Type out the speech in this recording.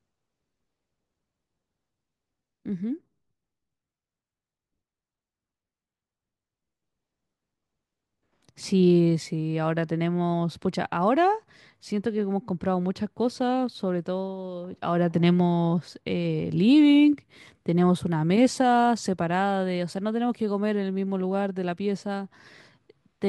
Ujú. Sí, sí, ahora tenemos, pucha, ahora siento que hemos comprado muchas cosas, sobre todo ahora tenemos eh, living, tenemos una mesa separada de, o sea, no tenemos que comer en el mismo lugar de la pieza.